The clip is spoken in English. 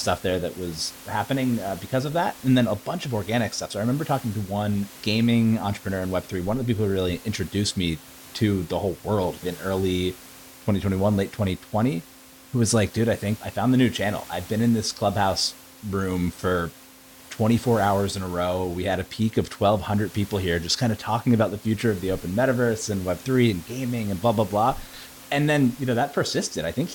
stuff there that was happening uh, because of that. And then a bunch of organic stuff. So I remember talking to one gaming entrepreneur in Web3, one of the people who really introduced me to the whole world in early 2021, late 2020, who was like, dude, I think I found the new channel. I've been in this Clubhouse room for 24 hours in a row. We had a peak of 1,200 people here just kind of talking about the future of the open metaverse and Web3 and gaming and blah, blah, blah. And then, you know, that persisted. I think